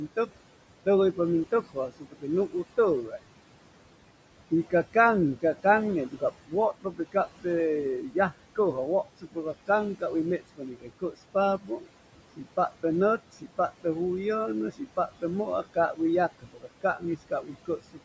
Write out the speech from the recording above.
tʉk tʉgʉypa min tʉkjʉ asucʉ te nuutʉgay y ca caŋ ca caŋ nete wʉtpa pe cap te yajcʉjʉ wʉtsucpa ca caŋ cap hʉy mechpa ne cay cʉspapʉ shi patpa nʉtz, shi patʉ juyʉnʉ, shi patʉ mʉa cap hʉy yacajpa ca caŋ'is cap hʉy cʉsucpa